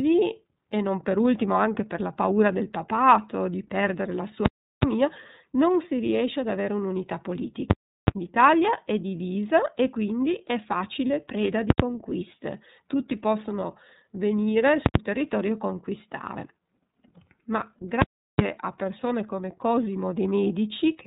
e non per ultimo anche per la paura del papato di perdere la sua autonomia, non si riesce ad avere un'unità politica. L'Italia è divisa e quindi è facile preda di conquiste. Tutti possono venire sul territorio e conquistare ma grazie a persone come Cosimo dei Medici, che